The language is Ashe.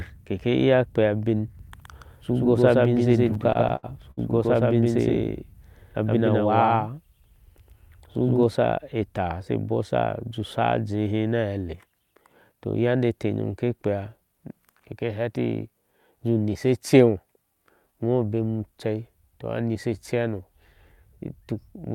kerya kpiia abiŋ bom shu. gosha abiŋ sho duka, shu gosha abiŋ she abiŋ awáá shu gosha etáá she bosha, she sha jehe ni ahɛɛle toh yande eteh nyom ke kpea keheti ujɛɛ ju nisha ecen. o ubemu ucei toh a nyisha ecehana iyo ituk